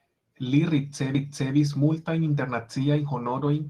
Li ricevis multajn internaciajn honorojn